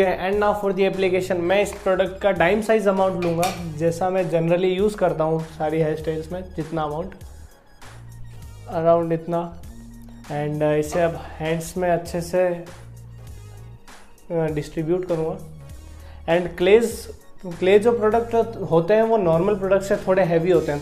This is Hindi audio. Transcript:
हैं and now for the application मैं इस प्रोडक्ट का डाइम साइज अमाउंट लूँगा जैसा मैं जनरली यूज़ करता हूँ सारी हेयर स्टाइल्स में जितना अमाउंट अराउंड इतना एंड uh, इसे अब हैंड्स में अच्छे से डिस्ट्रीब्यूट करूँगा एंड क्लेज क्ले जो प्रोडक्ट होते हैं वो नॉर्मल प्रोडक्ट से थोड़े हैवी होते हैं